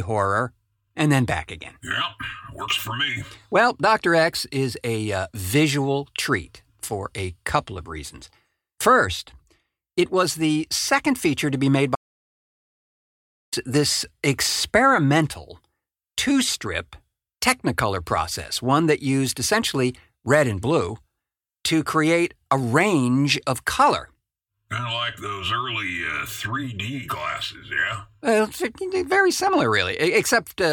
horror and then back again. Yeah, works for me. Well, Dr. X is a uh, visual treat for a couple of reasons. First, it was the second feature to be made by this experimental two strip Technicolor process, one that used essentially red and blue, to create a range of color. Kind of like those early uh, 3D glasses, yeah? Uh, very similar, really. Except uh,